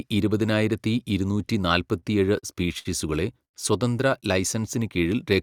ഇരുപതിനായിരത്തി ഇരുനൂറ്റി നാല്പത്തിയേഴ് സ്പീഷീസുകളെ സ്വതന്ത്ര ലൈസൻസിന് കീഴിൽ